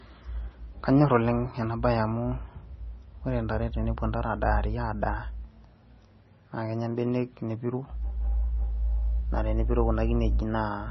Kanyorr oleng' ena baaye amu tenepuo ntare adaarie aadaa naa kenya mbenek nepiru naa tenepiru kuna kinejit